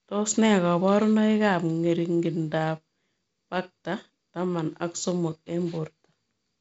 Tos nee kabarunoik ap ngeringindop Pacta taman ak somok eng portoo?